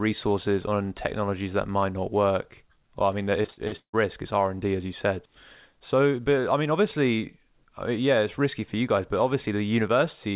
resources on technologies that might not work. Well, I mean, it's it's risk, it's R and D, as you said. So, but I mean, obviously, uh, yeah, it's risky for you guys, but obviously the university,